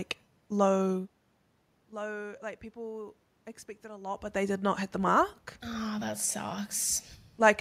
like low, low, like people expected a lot, but they did not hit the mark. Oh, that sucks. Like